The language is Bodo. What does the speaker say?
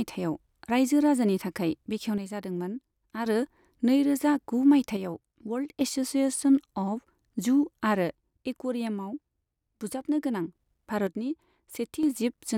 मायथाइआव रायजो राजानि थाखाय बेखेवनाय जादोंमोन आरो नैरोजा गु मायथाइयाव वर्ल्ड एस'सिएशन अफ जु आरो एकुवेरियामआव बुजाबनो गोनां भारतनि सेथि जिब